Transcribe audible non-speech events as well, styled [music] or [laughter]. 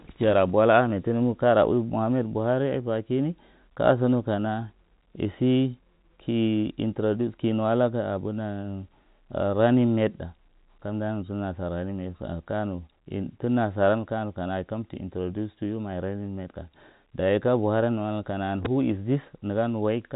jara bwala ahmed tunumbu kajara ui mohammed buhari a kin, kaya so nu kana a so ki introduce ka nuwa laga abunnan [hesitation] running mate ɗa kamɗa nu ta nasara running mate ɗa ta nasaran kaya nu kana i come to introduce to you my running mate dayi ka buhariyan nu alan kana “who is this” nagan wai kaya